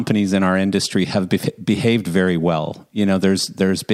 companies in our industry have be- behaved very well. You know, there's there's